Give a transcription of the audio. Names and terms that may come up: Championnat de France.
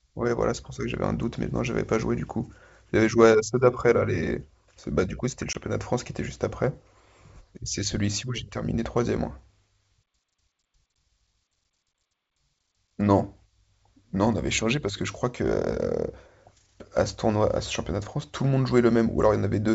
Ouais, voilà, c'est pour ça que j'avais un doute, mais non, j'avais pas joué du coup. J'avais joué à ceux d'après là, les... c'est- Bah du coup c'était le championnat de France qui était juste après, et c'est celui-ci où j'ai terminé troisième. moi. Non, non, on avait changé parce que je crois que euh, à ce tournoi, à ce championnat de France, tout le monde jouait le même, ou alors il y en avait deux,